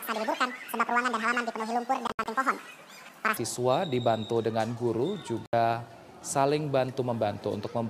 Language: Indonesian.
terpaksa diliburkan sebab ruangan dan halaman dipenuhi lumpur dan ranting pohon. Para siswa dibantu dengan guru juga saling bantu-membantu untuk